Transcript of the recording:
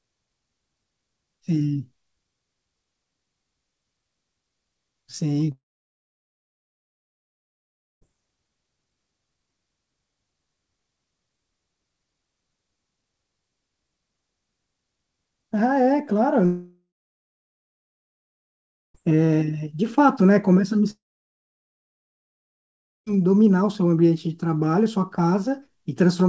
Sim, sim, Ah, é, claro. É, de fato, né? Começa a misturar dominar o seu ambiente de trabalho, sua casa, e transformar